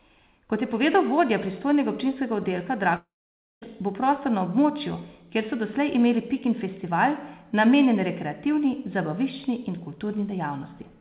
Kot je povedal vodja pristojnega občinskega oddelka Drago bo prostor na območju, kjer so doslej imeli Pikin festival, namenjen rekreativni, zabaviščni in kulturni dejavnosti.